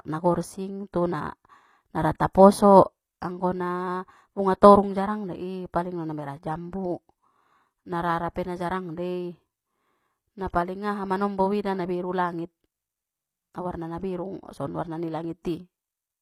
na gorsing tu na, na rata poso anggo na bunga torung jarang de i paling non na merah jambu na rara pe na jarang dei na paling aha manombo uida na biru langit warna na biru songon warna ni langit i.